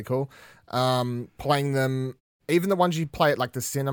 cool. Um, playing them even the ones you play at like the cinema